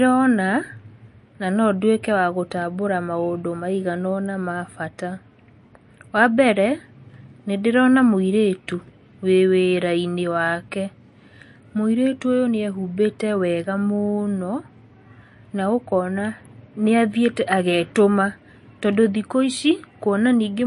ndĩrona, na no nduĩke wa gũtambura maũndũ maiganona mabata. Wa mbere, nĩ ndĩrona mũĩrĩtu wĩwĩra-inĩ wake. Mũirĩtu ũyũ nĩ ehumbĩte wega mũno na ũkona nĩ athiĩte agetũma, tondũ thikũ ici kuona ningĩ